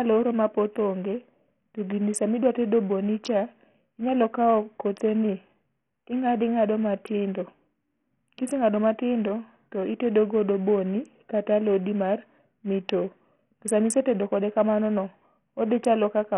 oro ma apoth onge, to gini sama idwa tedo bo ni cha, to inyalo kawo kothe ni, to ingádo ingádo matindo. Kisengádo matindo to itedo godo bo ni, kata alodi mar mito. To sama isetedo kode kamano no odhichalo kaka